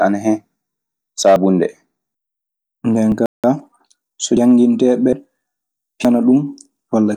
ana hen, sabunde. Ɗee kulle ɗiɗi nii woni ɓadiiɗe e hakkille an jooni, taweteeɗe